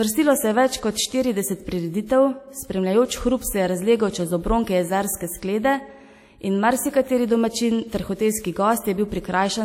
Zvrstilo se je več kot štirideset prireditev, spremljajoč hrup se je razlegal čez obronke jezerske sklede in marsikateri domačin ter hotelski gost je bil prikrajšan